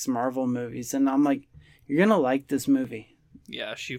Marvel movies. And I'm like, you're going to like this movie. Yeah, she